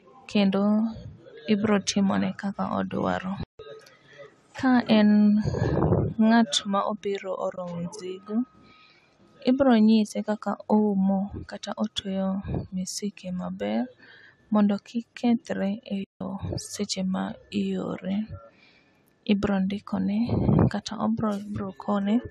kendo ibro timone kaka odwaro . Ka en ng'at mobiro oro mzigo ibro nyise kaka oumo kata otweyo msike maber mondo kik kethre e yoo seche ma iore. Ibro ndiko ne kata obro ibro kone